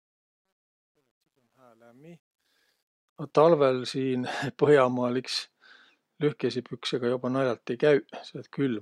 pükse, sell et sis um hää, lämmi. A talvõl siin, Põh'amaal, lühkeisi püksega iks nal'alt ei käüq, selle et külm